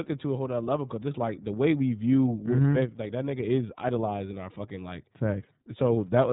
it to a whole other level because just like the way we view Will mm-hmm. Smith, like that nigga is idolized in our fucking like facts. So that